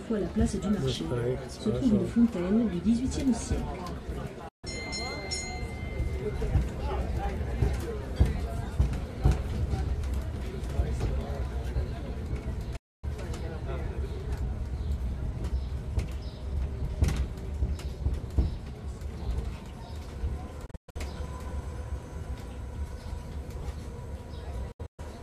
autrefois la place du ah, marché, se trouve une fontaine du XVIIIe siècle.